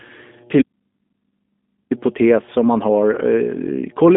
pilot hypotes som man har